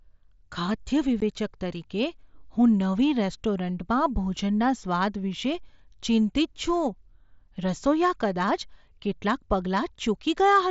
ખાદ્ય વિવેચક તરીકે, હું નવી રેસ્ટોરન્ટમાં ભોજનના સ્વાદ વિશે ચિંતિત છું. રસોઈયા કદાચ કેટલાંક પગલાં ચૂકી ગયા